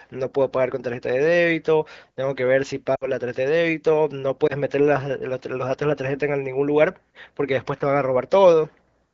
no puedo pagar con tarjeta de débito, tengo que ver si pago la tarjeta de débito, no puedes meter las- los, los datos de la tarjeta en ningún lugar porque después te van a robar todo.